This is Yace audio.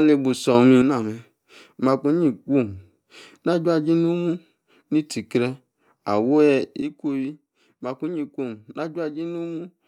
ali-bu isome, makuyi kwom ajujie nonu ni-tie-kreh, awi, ikwo-owi, makuyi-ikwo, na, jua-jie nomu,